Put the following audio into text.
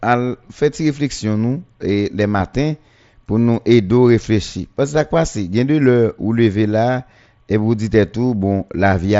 à faire des réflexions nous, et les matins pour nous aider à réfléchir. Parce que ça C'est il y de l'heure où lever là et vous dites tout, bon, la vie